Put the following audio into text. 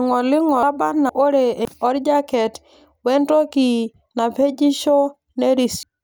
naing'oling'ol emetabaaanaa ore orjaket wentoki napejisho nerisioyu.